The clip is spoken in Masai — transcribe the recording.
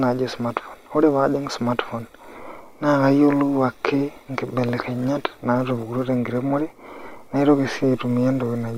naajo smartphone, ore pee ajing' smartphone naa kayiolou ake nkibelekenyat naatupukutuo tenkiremore naitoki sii aitumia entoki naji